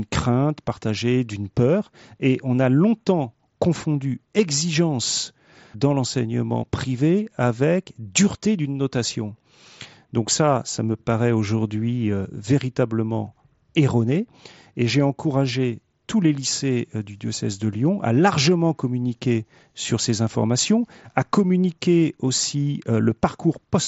crainte partagée, d'une peur, et on a longtemps confondu exigence dans l'enseignement privé avec dureté d'une notation. Donc ça, ça me paraît aujourd'hui euh, véritablement erroné, et j'ai encouragé tous les lycées euh, du diocèse de Lyon, a largement communiqué sur ces informations, a communiqué aussi euh, le parcours